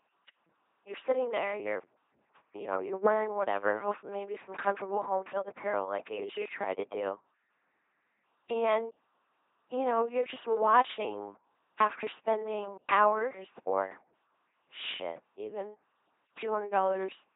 you're sitting there, you're you know, you're wearing whatever, hopefully maybe some comfortable home field apparel like I usually try to do. And you know, you're just watching after spending hours or shit, even $200